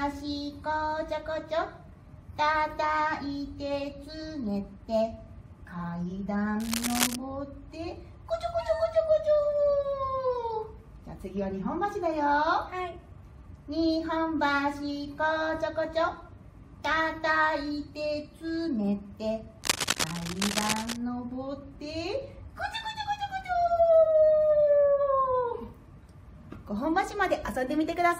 橋こちょこちょ、叩いてつねて、階段登って、こちょこちょこちょこちょじゃあ次は日本橋だよ。はい。日本橋こちょこちょ、叩いてつねて、階段登って、五本橋まで遊んでみてくだ